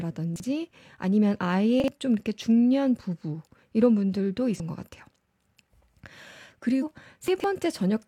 이렇게라든지 아니면 아예 좀 이렇게 중년 부부 이런 분들도 있었던 것 같아요. 그리고 세 번째 저녁